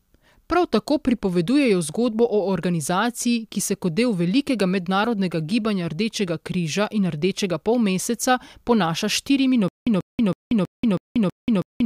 Prav tako pripovedujejo zgodbo o organizaciji, ki se kot del velikega Mednarodnega gibanja Rdečega križa in Rdečega polmeseca ponaša s štirimi